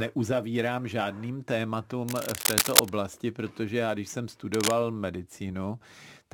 neuzavírám žádným tématům v této oblasti, protože já když jsem studoval medicínu,